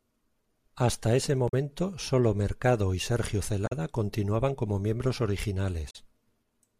Hasta ese momento sólo Mercado y Sergio Celada continuaban como miembros originales.